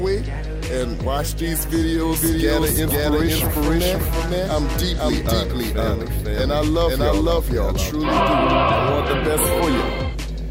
away and watch these videos, gather inspiration from that, I'm deeply honored, family. And I love y'all out there. I truly do. I want the best for you.